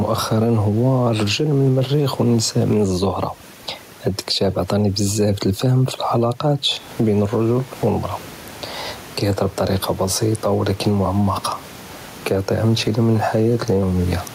מֻאח׳׳רא הוּא רִג׳אל מן מִרִיח ונסאא מן זַהְרַה، האד כּתאב עטאני בּזַאפ דלפהם פלאעלאקת בּין רַג׳ל ואלמראה כּיהְדַ'ר בּטרִיקּה בּסִיטַה ולכּן מֻעַמַקַּה כּיעְטִי אמְתִלַה מן אלחִיַאה אליומיַה